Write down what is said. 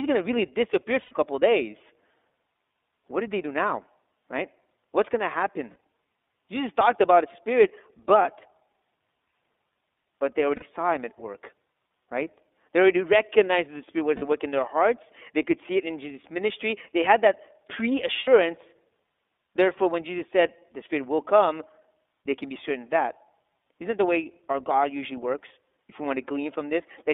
he's going to really disappear couple days. What did they do now, right? What's going to happen? Jesus talked about his spirit, but but they already saw him at work, right? They already recognized that the spirit was at work in their hearts. They could see it in Jesus' ministry. They had that pre-assurance Therefore, when Jesus said the Spirit will come, they can be certain of that. Isn't that the way our God usually works? If we want to glean from this, that